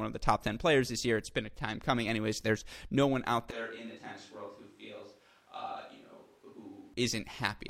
one of the top ten players this year. It's been a time coming. Anyways, there's no one out there in the tennis world who feels uh, you know who isn't happy.